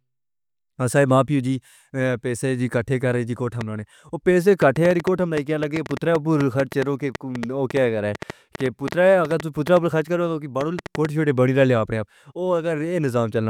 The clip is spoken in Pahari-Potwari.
نہ صاحب ماں پیو جی پیسے جی کٹ کر جی کوٹہ مرنا تے پیسے کٹ رکھے۔ اساں کہا پتر اپنے خرچے دا کیہ کرے؟ ایہہ پوتلا اے، اگر توں پوتلے تے خرچ کریں گے باہر کوٹے وڈے بن جان گے۔ اوہ اگر نظام چلاؤ